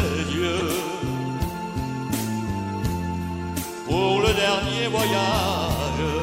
Voyage